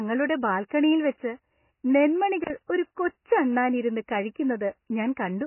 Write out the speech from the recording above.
ഞങ്ങളുടെ ബാൽക്കണിയിൽ വെച്ച നെന്‍മണികൾ ഒരു കൊച്ചു അണ്ണാൻ ഇരുന്നു കഴിക്കുന്നതു ഞാൻ കണ്ടു.